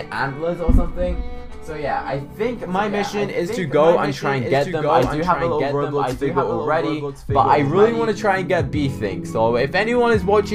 antlers or something. So yeah, I think my mission is to go and try and get them. I do have a little Roblox figure already, but I really want to try and get Bethink. So if anyone is watching